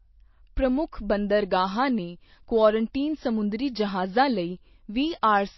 ਪ੍ਰਮੁੱਖ ਬੰਦਰਗਾਹਾਂ ਨੇ ਕੁਆਰੰਟੀਨ ਸਮੁੰਦਰੀ ਜਹਾਜ਼ਾਂ ਲਈ ਵੀਆਰਸੀ